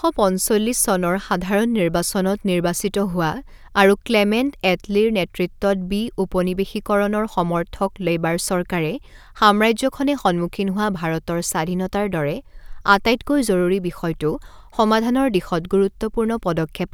পঞ্চল্লিছ চনৰ সাধাৰণ নিৰ্বাচনত নিৰ্বাচিত হোৱা আৰু ক্লেমেণ্ট এটলীৰ নেতৃত্বত বিউপনিবেশিকৰণৰ সমৰ্থক লেবাৰ চৰকাৰে সাম্ৰাজ্যখনে সন্মুখীন হোৱা ভাৰতৰ স্বাধীনতাৰ দৰে আটাইতকৈ জৰুৰী বিষয়টো সমাধানৰ দিশত গুৰুত্বপূৰ্ণ পদক্ষেপ